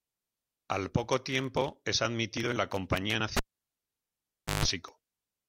Al poco tiempo es admitido en la Compañía Nacional Clásico.